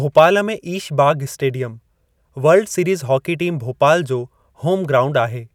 भोपाल में Aish Bagh stadium world series hockey team Bhopal जो home ground आहे।